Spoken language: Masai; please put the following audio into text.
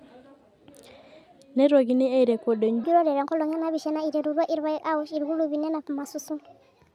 Neitokini aairrekod enjurrore tenkolong enaapishana eiterutwa irpaek aawosh irkulupi nenap mmasusun.